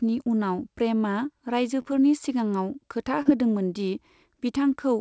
उनाव प्रेमआ रायजोफोरनि सिगाङाव खोथा होदोंमोनदि बिथांखौ